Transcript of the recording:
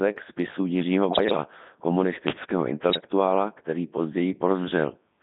spisu Jiřího Vajla, komunistického intelektuála, který později prozřel.